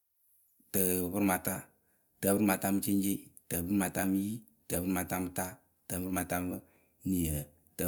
tǝpǝrɩmata, tǝpǝrǝmata mɨ ceŋceŋ, tǝpǝrǝmata mǝ yi, tǝpǝrǝmata mɨ ta, tǝpǝrǝmata mɨ niǝ,